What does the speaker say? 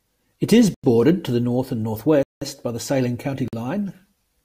It is bordered to the north and northwest by the Saline County line.